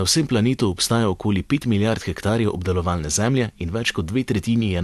Na vsem planetu obstaja okoli pet milijard hektarjev obdelovalne zemlje in več kot dve tretjini je